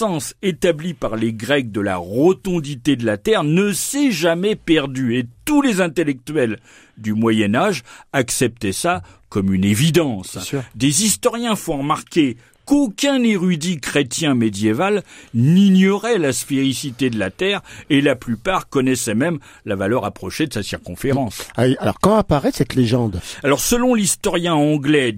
établie par les Grecs de la rotondité de la Terre ne s'est jamais perdue tous les intellectuels du Moyen Âge acceptaient ça comme une évidence. Des historiens font remarquer qu'aucun érudit chrétien médiéval n'ignorait la sphéricité de la Terre et la plupart connaissaient même la valeur approchée de sa circonférence. Ah alors quand apparaît cette légende Alors selon l'historien anglais